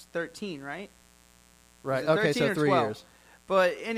thirteen, right? Right. Okay, so three years. But